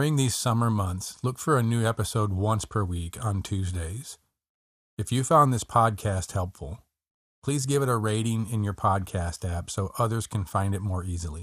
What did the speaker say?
During these summer months, look for a new episode once per week on Tuesdays. If you found this podcast helpful, please give it a rating in your podcast app so others can find it more easily.